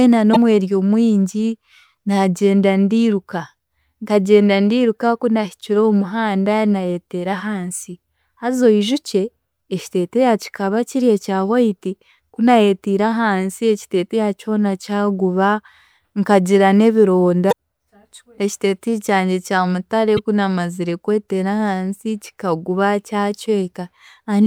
Weena n'omweryo mwingi naagyenda ndiiruka. Nkagyenda ndiruka ku naahikire omu muhanda naayeteera ahansi haza oijukye ekiteeteeya kikaba kirye ekya white ku naayetiira ahansi ekiteeteeyi kyona kyaguba, nkagira n'ebironda, ekiteeteeyi kyangye kya mutare ku naamazire kweteera ahansi kikaguba kyacweka and